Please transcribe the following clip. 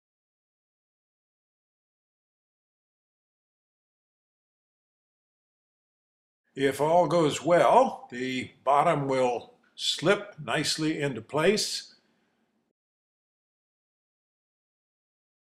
If all goes well, the bottom will slip nicely into place.